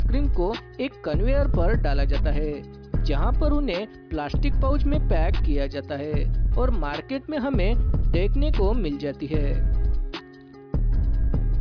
ice cream को एक conveyor पर डाला जाता है जहाँ पर उन्हें प्लास्टिक पाउच में पैक किया जाता है और मार्केट में हमें देखने को मिल जाती है